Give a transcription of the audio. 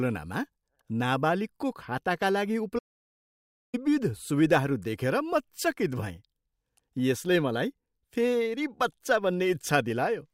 तुलनामा नाबालिगको खाताका लागि उपलब्ध विविध सुविधाहरू देखेर म चकित भएँ। यसले मलाई फेरि बच्चा बन्ने इच्छा दिलायो।